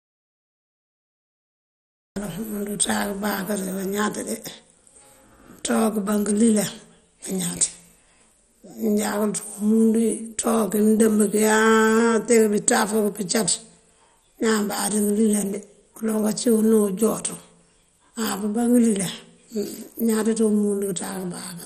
kaloŋ wí këţáak këbáakër wí añaţ de, këţoo áak këbá ngëlilan añaţ. Manjákul ţí umundu wí këţoo áa kí mëndëmb bíki áa te këbí ţaf o pëcaţ ñaan báaţ ngëlilan de uloŋ kací unú ujooţú. Má pëbá ngëlilan añaţ ţí umundu këţáak këbáakër